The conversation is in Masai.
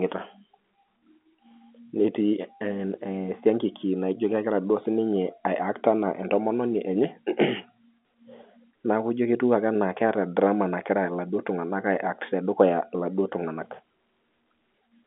Netii [ehn] esiangiki naijo kegira duo sininye aiakt anaa entomononi enye naaku ijo ketiu ake anaa keeta  drama nagira iladuo tung'anak ai act tedukuya iladuo tung'anak.